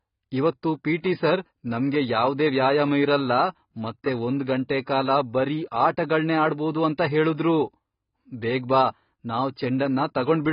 ಇವತ್ತು PT sir ನಮ್ಗೆ ಯಾವ್ದೇ ವ್ಯಾಯಾಮ ಇರಲ್ಲ ಮತ್ತೆ ಒಂದ್ ಗಂಟೆ ಕಾಲ ಬರೀ ಆಟಗಳ್ನೇ ಆಡ್ಬೋದು ಅಂತ ಹೇಳುದ್ರು! ಬೇಗ್ ಬಾ, ನಾವ್ ಚೆಂಡನ್ನ ತಗೊಂಡ್ಬಿಡೋಣ!